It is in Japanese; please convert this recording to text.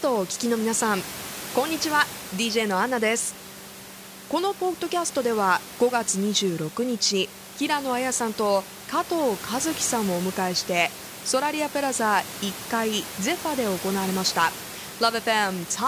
トをお聞きの皆さん、こんにちは、DJ のアンナです。このポッドキャストでは5月26日、平野綾さんと加藤和樹さんをお迎えして、ソラリアプラザ1階ゼファで行われました LoveFM